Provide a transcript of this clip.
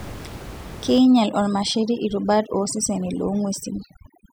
Keinyial ormasheri irubat ooseseni loong'wesin.